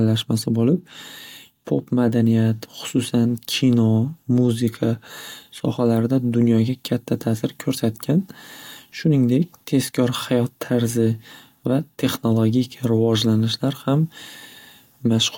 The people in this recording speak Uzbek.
aralashmasi bo'lib po'p madaniyat xususan kino, muzika sohalarida dunyoga katta ta'sir ko'rsatgan shuningdek tezkor hayot tarzi va texnologik rivojlanishlar ham